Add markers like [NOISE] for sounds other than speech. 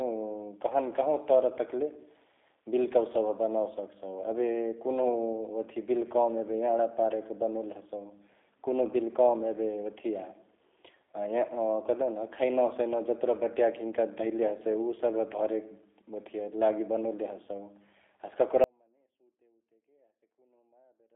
कहाँनकहाँवा तर तकले बिल्कवा सभ बनओए सकसउ । एबे कुन्हु ओथी बिल्कवामा एबे याँणा पारेके बनोले हसौ, कुन्हु बिल्कवा एबे ओथिआ [UNINTELLIGIBLE] कहदेउन खैनावासैनवा जतुरा बटियाके हिन्का धैले हसै उ सभ धरेके ओथिया लागी बनोले हसउ । हसे ककरहुंमा